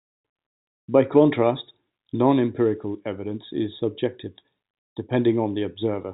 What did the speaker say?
By contrast, non-empirical evidence is subjective, depending on the observer.